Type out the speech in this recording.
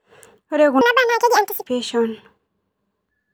Ore kunabaa na keji anticipation.